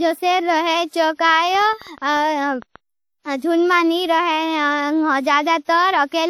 जो सेर रहे, जो काय जुन्द मा नी रहे। जाधा तर अकेलो